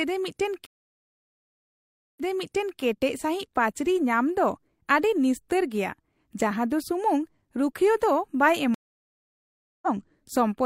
ᱨᱮ ᱢᱤᱫᱴᱟᱝ ᱠᱮᱴᱮᱡ ᱥᱟᱹᱦᱤᱡ ᱯᱟᱹᱪᱨᱤ ᱧᱟᱢ ᱫᱚ ᱟᱹᱰᱤ ᱱᱤᱥᱛᱟᱹᱨ ᱜᱮᱭᱟ ᱡᱟᱦᱟᱸ ᱫᱚ ᱥᱩᱢᱩᱝ ᱨᱩᱠᱷᱤᱭᱟᱹᱣ ᱫᱚ ᱵᱟᱭ ᱮᱢᱚᱜ ᱵᱚᱨᱚᱝ ᱥᱚᱢᱯᱚᱛᱛᱤ